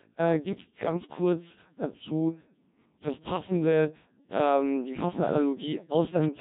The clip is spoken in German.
äh, gibst ganz kurz dazu das passende, ähm, die passende Analogie aus deinem